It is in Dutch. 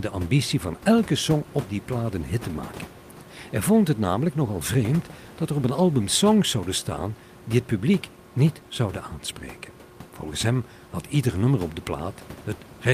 de ambitie van elke song op die plaat een hit te maken. Hij vond het namelijk nogal vreemd dat er op een album songs zouden staan die het publiek niet zouden aanspreken. Volgens hem had ieder nummer op de plaat het